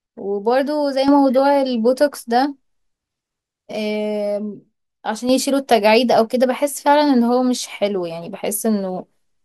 وبرضو زي موضوع البوتوكس ده آم، عشان يشيلوا التجاعيد او كده بحس فعلا ان هو مش حلو يعني بحس انه